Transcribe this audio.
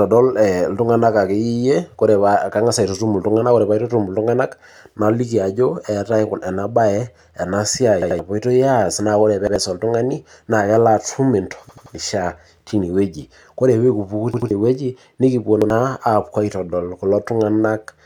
aitodol iltung'anak akeyieyie, ore paa kangas aitutum iltung'anak ore paaitutum iltung'anak naliki ajo eetae ena bae ena siai napoitoy aas naa ore pee eas oltungani naa kelo atum entoki naishiaa tine wueji. Ore pee kipuku tine wueji, nikipuo naa apuo aitodol kulo tunganak